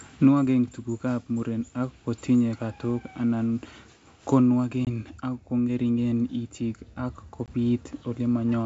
Nwogen tuguuk ap muren ak ko tinyei katook, anan konwagen, ak kong'ering'en itiik, ak kobiit ole ma